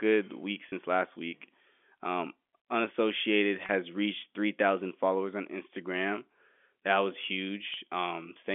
good week since last week. Um, Unassociated has reached 3,000 followers on Instagram. That was huge. Um, thank